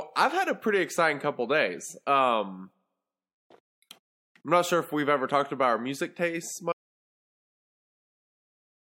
I've had a pretty exciting couple days. Um, I'm not sure if we've ever talked about our music tastes much